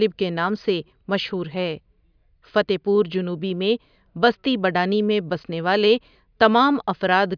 ؑکے نام سے مشہو رہے فتع پورجنوبی میں بستی بڈانی میں بسنے والے تمام افراد